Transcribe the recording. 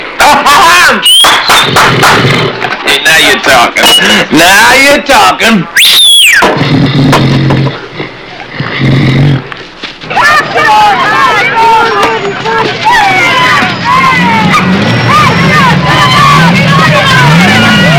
do. you're talking. Now you're talking.